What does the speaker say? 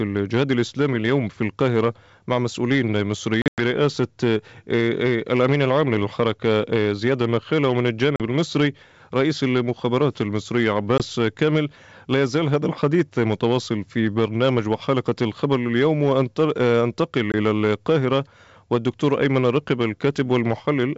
الجهاد الاسلامي اليوم في القاهره مع مسؤولين مصريين برئاسه آه، آه، الامين العام للحركه زياد مخاله ومن الجانب المصري رئيس المخابرات المصرية عباس كامل لا يزال هذا الحديث متواصل في برنامج وحلقة الخبر اليوم وأنتقل آه، إلى القاهرة والدكتور أيمن رقب الكاتب والمحلل